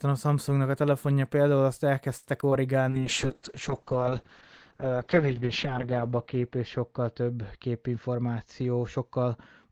a Samsungnak a telefonja például azt elkezdte korrigálni, és ott sokkal uh, kevésbé sárgább a kép, és sokkal több képinformáció, sokkal